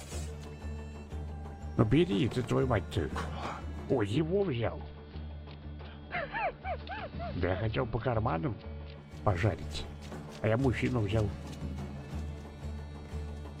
Ну бери, ты твою мать ты. О, его взял. Да я хотел по карманам пожарить. А я мужчину взял.